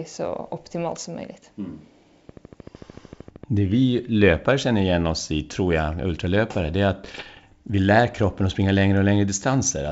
så optimal som möjligt. Mm. Det vi löpare känner igen oss i, tror jag, ultralöpare, det är att vi lär kroppen att springa längre och längre distanser.